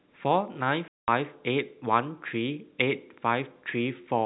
four nine five eight one three eight five three four